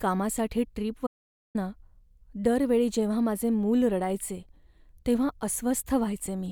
कामासाठी ट्रीपवर जाताना दर वेळी जेव्हा माझे मूल रडायचे, तेव्हा अस्वस्थ व्हायचे मी.